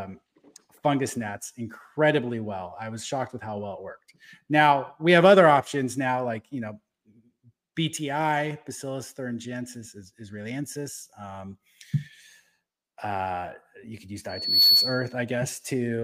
um, fungus gnats incredibly well. I was shocked with how well it worked. Now we have other options now, like you know, BTI Bacillus thuringiensis is israelensis. Um, uh, you could use diatomaceous earth, I guess, too.